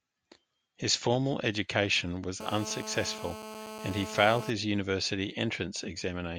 His formal education was unsuccessful, and he failed his university entrance examinations.